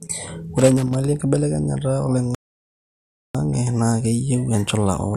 ore enyamali enkibelekenyata oloing'ang'e naa keyieu enchula ooloshon